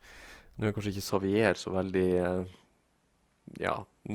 Nu er kanskje ikke Xavier så veldig, ja,